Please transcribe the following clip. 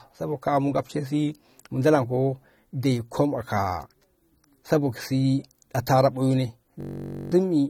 sabo kaa'a mu gafko si mu dalonko dai kom a ka sabo ki si a tara oyum ne na simmi